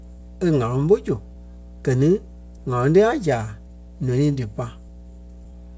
e ŋ̀áloŋ pú zu, gɛ ni ŋ̀áloŋ tí a zàa nônii dí pai.